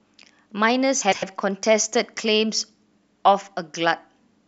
miners have contested claims of a glut